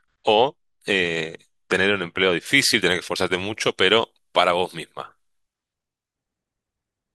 o eh, tener un empleo difícil, tener que esforzarte mucho, pero para vos misma?